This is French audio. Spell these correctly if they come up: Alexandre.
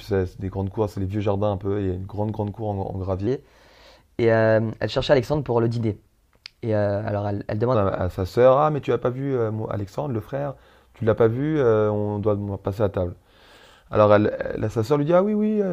sais. C'est des grandes cours, c'est les vieux jardins un peu. Il y a une grande, grande cour en, en gravier. Et euh, elle cherchait Alexandre pour le dîner. Et euh, alors, elle, elle demande à, à sa sœur, Ah, mais tu as pas vu euh, mon Alexandre, le frère? Tu l'as pas vu? Euh, on doit on doit passer à table. Alors elle, elle- sa sœur lui dit Ah oui, oui, euh,